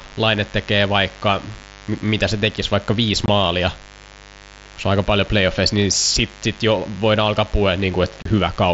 Laine tekee vaikka, mitä se tekisi, vaikka viisi maalia, se on aika paljon playoffeissa, niin sitten sit jo voidaan alkaa puhua, niin kuin, että hyvä